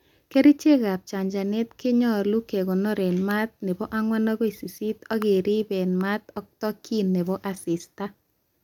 Kerichek ab chanchanet konyolu kekonor en maat nemiten4o-8o,ak kerib en maat ak tokyin nebo asista.